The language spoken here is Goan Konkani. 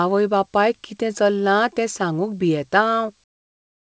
आवय बापायक कितें चल्लां तें सांगुंक भियेतां हांव.